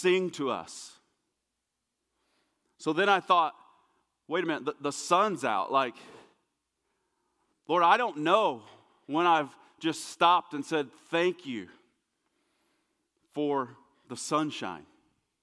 sing to us. So then I thought, wait a minute, the, the sun's out. Like, Lord, I don't know when I've just stopped and said, thank you for the sunshine.